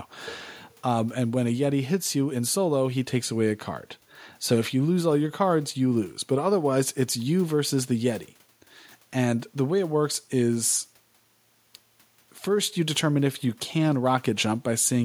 Um, and when a Yeti hits you in solo, he takes away a card. So if you lose all your cards, you lose. But otherwise, it's you versus the Yeti. And the way it works is first you determine if you can rocket jump by seeing